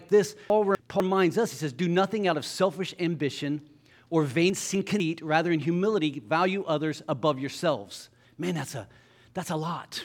this. Paul reminds us, he says, Do nothing out of selfish ambition or vain conceit. Rather, in humility, value others above yourselves. Man, that's a, that's a lot.